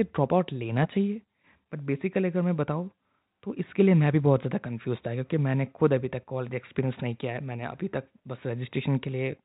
drop out लेना चाहिए but basically अगर मैं बताऊँ तो इसके लिए मैं भी बहुत ज़्यादा कन्फ्यूज़ था क्योंकि मैंने खुद अभी तक कॉलेज एक्सपीरियंस नहीं किया है मैंने अभी तक बस रजिस्ट्रेशन के लिए